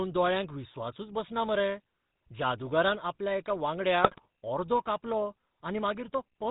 दोळ्यांक विश्वासूच बसना मरे, जादुगरान आपल्या एका वांगडच्याक अर्दो कापलो आनी मागीर तो